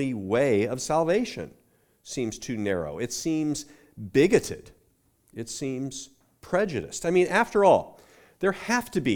way of salvation seems too narrow. It seems bigoted. It seems prejudiced. I mean, after all, there have to